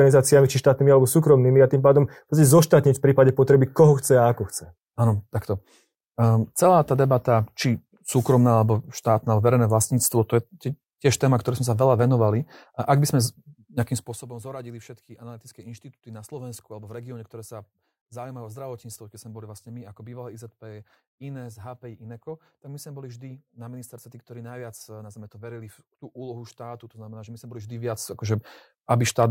organizáciami, či štátnymi alebo súkromnými a tým pádom zoštátniť v prípade potreby, koho chce a ako chce. Áno, takto. Um, celá tá debata, či súkromná alebo štátna alebo verejné vlastníctvo, to je tiež téma, ktoré sme sa veľa venovali. A ak by sme nejakým spôsobom zoradili všetky analytické inštitúty na Slovensku alebo v regióne, ktoré sa zaujímajú o zdravotníctvo, keď sme boli vlastne my ako bývalé IZP, INES, HPI, INECO, tak my sme boli vždy na ministerstve tí, ktorí najviac, eh, nazveme to, verili v tú úlohu štátu, to znamená, že my sme boli vždy viac, akože, aby štát